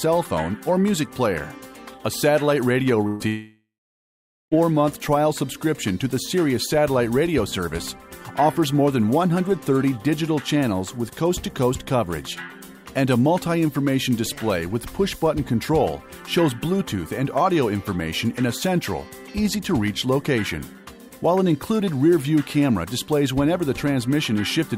cell phone or music player. A satellite radio receiver four month trial subscription to the Sirius satellite radio service offers more than 130 digital channels with coast to coast coverage. And a multi information display with push button control shows Bluetooth and audio information in a central, easy to reach location. While an included rear view camera displays whenever the transmission is shifted